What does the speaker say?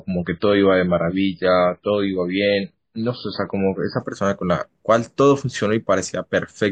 como que todo iba de maravilla, todo iba bien, no sé, o sea, como esa persona con la cual todo funcionó y parecía perfecto,